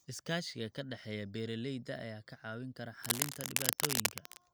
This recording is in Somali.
Iskaashiga ka dhexeeya beeralayda ayaa kaa caawin kara xallinta dhibaatooyinka.